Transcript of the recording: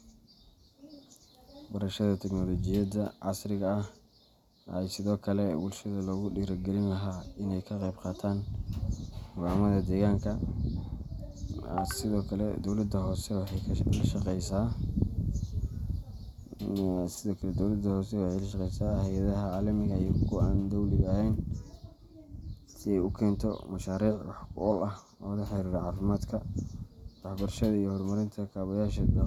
barashada tiknoolajiyadda casriga ah, iyo sidoo kale sidii bulshada loogu dhiirrigelin lahaa in ay ka qayb qaataan go’aamada deegaanka. Sidoo kale, dowladda hoose waxay la shaqeysaa hay’adaha caalamiga ah iyo kuwa aan dowliga ahayn si ay u keento mashaariic wax ku ool ah oo la xiriira caafimaadka, waxbarashada, iyo horumarinta kaabayaasha